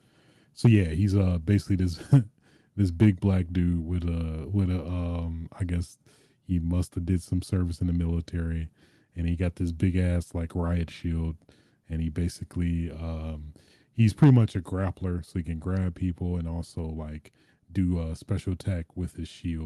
So yeah, he's uh basically this this big black dude with a with a um I guess he must have did some service in the military, and he got this big ass like riot shield, and he basically um he's pretty much a grappler, so he can grab people and also like do a special attack with his shield